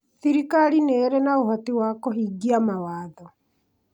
thirikari nĩ irĩ na ũhoti wa kũhingia mawatho